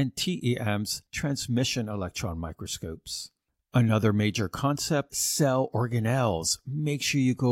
and TEMs, transmission electron microscopes. Another major concept cell organelles. Make sure you go